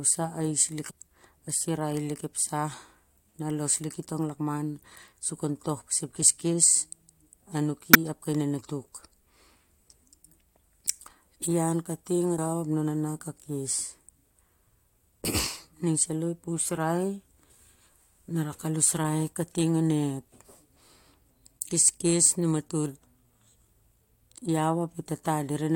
sa a is lik a sirai lik ep sah na los li ki tong lakman sur kon toh pas ep keskes aning main kai nanatuk. Iau kaitng na gau ap naona ka kes. Ning sah lo ep usrai na rak al usrai kating onep keskes numatal, iau ap e tatta sira a